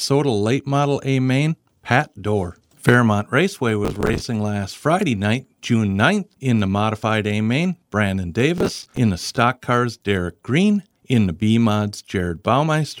WISSOTA late model A main, Pat Dorr. Fairmont Raceway was racing last Friday night, June 9th, in the modified A main, Brandon Davis, in the stock cars, Derek Green, in the B mods, Jared Baumeister,